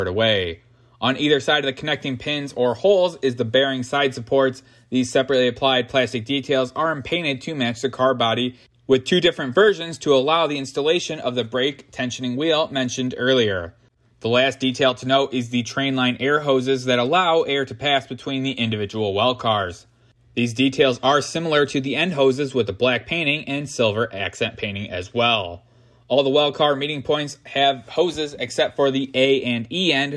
away. On either side of the connecting pins or holes is the bearing side supports these separately applied plastic details are painted to match the car body with two different versions to allow the installation of the brake tensioning wheel mentioned earlier. The last detail to note is the train line air hoses that allow air to pass between the individual well cars. These details are similar to the end hoses with the black painting and silver accent painting as well. All the well car meeting points have hoses except for the A and E end,